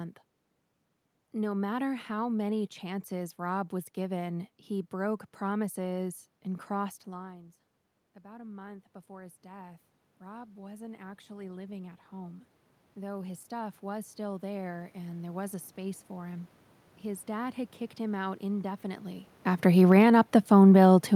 month. No matter how many chances Rob was given, he broke promises and crossed lines. About a month before his death, Rob wasn't actually living at home, though his stuff was still there and there was a space for him his dad had kicked him out indefinitely after he ran up the phone bill to an